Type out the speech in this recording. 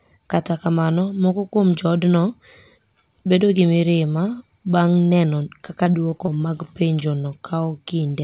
Kata kamano, moko kuom joodno bedo gi mirima banig' ni eno kaka dwoko mag penijono kawo kinide